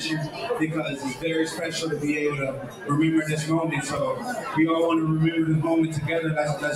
because it's very special to be able to remember this moment. So we all want to remember this moment together. Let's let's